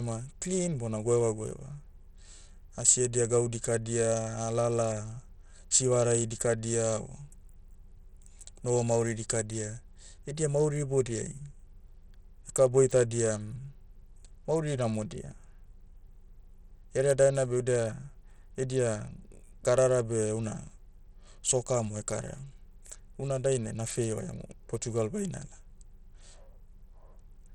ma, clean bona goeva goeva. Asi edia gau dikadia alala, sivarai dikadia o, noho mauri dikadia. Edia mauri ibodiai, eka boitadiam, mauri namodia. Hereadaena be udea- edia, gadara beh una, soccer mo e karam. Una dainai na feivaiam, portugal bainala.